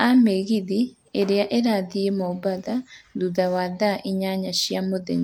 mĩgithi ĩria ĩrathiĩ mombatha thũtha wa thaa inyanya mũthenya